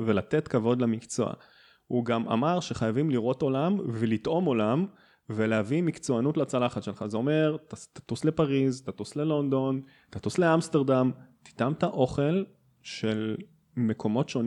ולתת כבוד למקצוע. הוא גם אמר שחייבים לראות עולם ולטעום עולם ולהביא מקצוענות לצלחת שלך. זה אומר, תטוס לפריז, תטוס ללונדון, תטוס לאמסטרדם, תטעם את האוכל של מקומות שונים